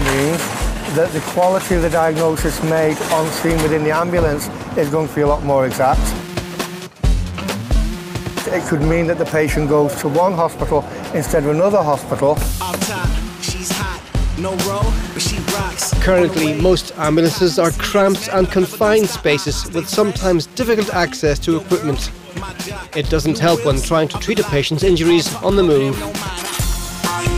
means that the quality of the diagnosis made on scene within the ambulance is going to be a lot more exact it could mean that the patient goes to one hospital instead of another hospital. Currently, most ambulances are cramped and confined spaces with sometimes difficult access to equipment. It doesn't help when trying to treat a patient's injuries on the move.